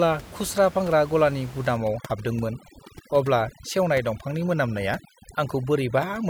खुस्रा फानग्रा गलानि गुदामाव हाबदोंमोन, अब्ला सेवनाय दंफांनि मोनामनाया आंखौ बोरैबा